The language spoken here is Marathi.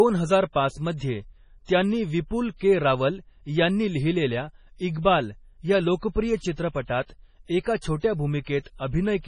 दोन हजार पाच मध्ये, त्यांनी विपुल के. रावल यांनी लिहिलेल्या इक्बाल या लोकप्रिय चित्रपटात एका छोट्या भूमिकेत अभिनय